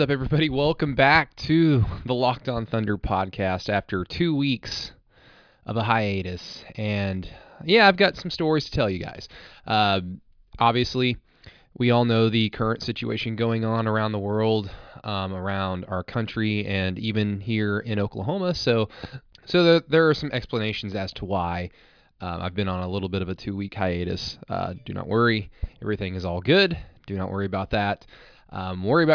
up, everybody? Welcome back to the Locked On Thunder podcast after two weeks of a hiatus and yeah, I've got some stories to tell you guys. Uh, obviously, we all know the current situation going on around the world, um, around our country, and even here in Oklahoma. So, so the, there are some explanations as to why uh, I've been on a little bit of a two-week hiatus. Uh, do not worry, everything is all good. Do not worry about that. Um, worry about